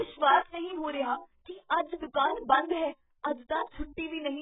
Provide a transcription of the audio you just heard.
ਵਿਸ਼ਵਾਸ ਨਹੀਂ ਹੋ ਰਿਹਾ ਕੀ ਅੱਜ ਦੁਕਾਨ ਬੰਦ ਹੈ! ਅੱਜ ਤਾਂ ਛੁੱਟੀ ਵੀ ਨਹੀਂ